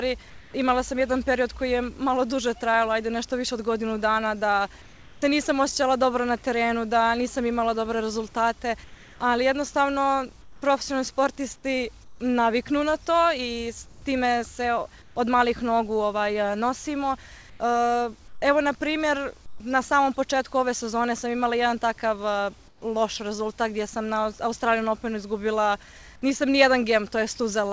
Imala sam jedan period koji je malo duže trajalo, ajde nešto više od godinu dana da se nisam osjećala dobro na terenu, da nisam imala dobre rezultate, ali jednostavno profesionalni sportisti naviknu na to i s time se od malih nogu ovaj, nosimo. Eh, evo, na primjer, na samom početku ove sezone sam imala jedan takav eh, loš rezultat gdje sam na Australijan Openu izgubila, nisam ni jedan gem, to je stuzela